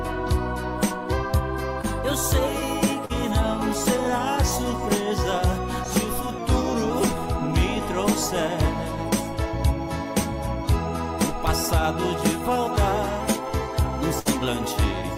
Eu sei que não será surpresa se o futuro me trouxer o passado de volta num semblante